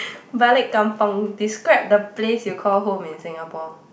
balik kampung describe the place you call home in Singapore